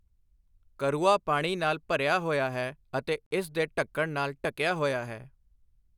ਕਰੂਆ ਪਾਣੀ ਨਾਲ ਭਰਿਆ ਹੋਇਆ ਹੈ ਅਤੇ ਇਸ ਦੇ ਢੱਕਣ ਨਾਲ ਢੱਕਿਆ ਹੋਇਆ ਹੈ।